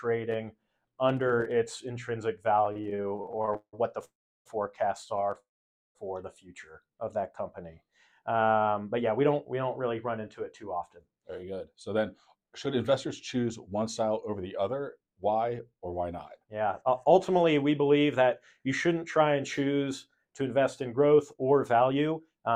trading under its intrinsic value or what the forecasts are for the future of that company. Um, but yeah, we don't we don't really run into it too often. Very good. So then, should investors choose one style over the other? Why or why not? Yeah, uh, ultimately, we believe that you shouldn't try and choose to invest in growth or value. Um,